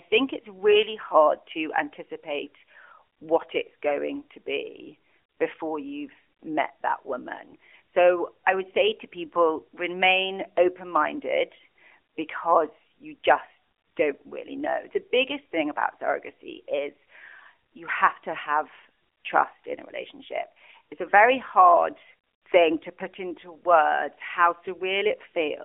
think it's really hard to anticipate what it's going to be before you've met that woman. So I would say to people, remain open minded because you just don't really know. The biggest thing about surrogacy is you have to have trust in a relationship. It's a very hard thing to put into words how surreal it feels